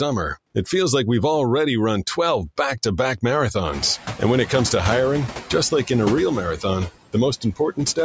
summer, it feels like we've already run 12 back to back marathons. And when it comes to hiring, just like in a real marathon, the most important step